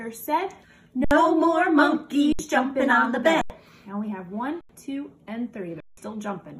said, no more monkeys jumping on the bed. Now we have one, two, and three. They're still jumping.